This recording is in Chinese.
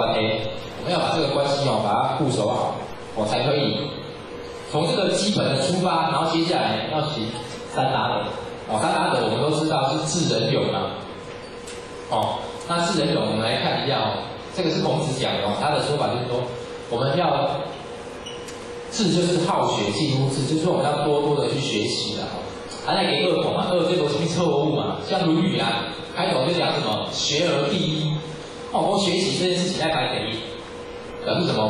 关的，我们要把这个关系哦把它固守好，我才可以从这个基本的出发，然后接下来要行三大德。哦，三大德我们都知道是智、人勇啊。哦，那智人勇我们来看一下哦，这个是孔子讲的，哦，他的说法就是说，我们要。字就是好学近乎智，就是我们要多多的去学习的还在给恶口嘛？恶最多是错误嘛？像《论语》啊，开头就讲什么“学而第一”，哦，学习这件事情来排给一，表示什么？